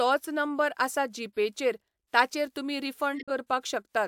तोच नंबर आसा जीपेचेर ताचेर तुमी रिफंड करपाक शकतात.